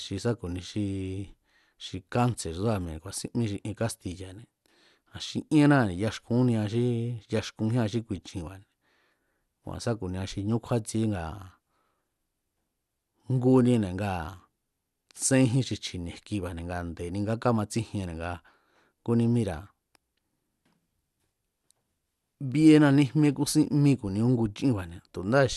sá ku̱ni xi i̱ke xi kánse̱r tsúra̱ mi̱e̱ ku̱a̱sín mí xi ien kástiya̱ne̱ a̱ xi íenná ni̱ yaxkujínia xí kumía xí kui chinba̱ne̱ kua̱ sa ku̱nia xí ñú kjúátsjiee ngaa̱ jngunine̱ ngaa̱ tséjín xi chi̱ne̱ jkiba̱ne̱ nga nde̱ni ngá kámatsíjienne̱ nga kúnímíra̱ bíéna níjmíé kúsín mí ku̱ni úngu chínba̱ne̱ ndaa̱